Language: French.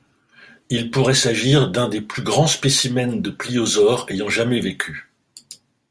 Il pourrait s'agir d'un des plus grands spécimens de pliosaures ayant jamais vécu.